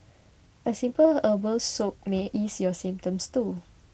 a simple herbal soak may ease your symptoms too